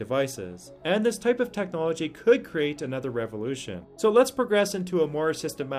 devices, and this type of technology could create another revolution. So let's progress into a more systematic